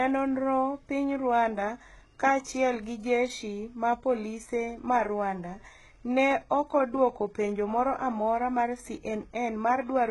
ne nonro piny Rwanda ka chiel gi jeshi ma polise ma Rwanda. ne okodwoko penjo moro amora mar CNN mar dwaro